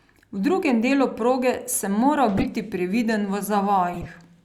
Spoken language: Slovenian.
V drugem delu proge sem moral biti previden v zavojih.